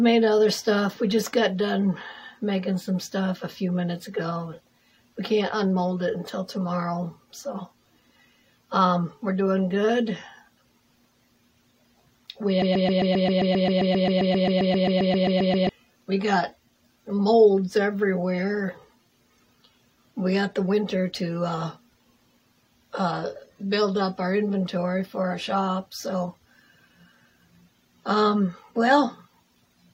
made other stuff. We just got done making some stuff a few minutes ago. We can't unmold it until tomorrow, so... Um, we're doing good. We had We got molds everywhere. We got the winter to uh, uh, build up our inventory for our shop. So, um, well,